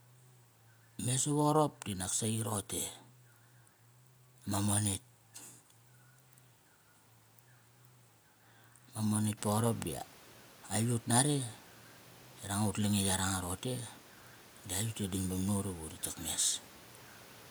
me sava qarop di nak saqi roqote, ma monetk. Ma monetk pa qarop di aiyut nare, yaranga ut lange yaranga roqote, di aiyut ti dingbam na ut iva uri takmes.